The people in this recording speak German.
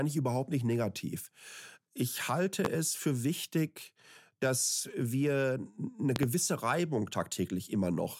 ich überhaupt nicht negativ. Ich halte es für wichtig, dass wir eine gewisse Reibung tagtäglich immer noch